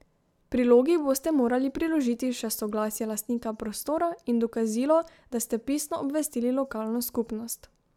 Prilogi boste morali priložiti še soglasje lastnika prostora in dokazilo, da ste pisno obvestili lokalno skupnost.